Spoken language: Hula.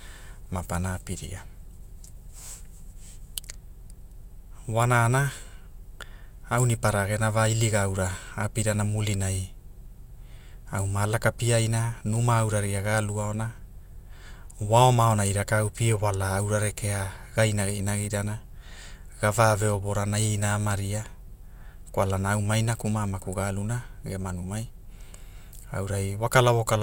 mapana api ria. Wanana, auni para gena va iliga aura a apirana mulinai, au ma laka piaina, numa aura ria ga alu aona, wa oma aona rakau pie wala rekea, ga inagi inagirana, ga va veovorana ina ama ria, kwalana au inaku ma amaku ga aluna, gema numai, aurai, wa kulavo